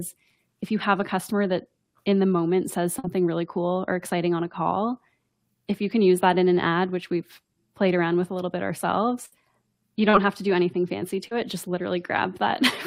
if you have a customer that in the moment says something really cool or exciting on a call, if you can use that in an ad, which we've played around with a little bit ourselves, you don't have to do anything fancy to it. Just literally grab that